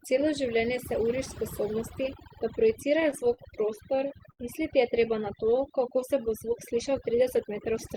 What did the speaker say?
Celo življenje se uriš v sposobnosti, da projiciraš zvok v prostor, misliti je treba na to, kako se bo zvok slišal trideset metrov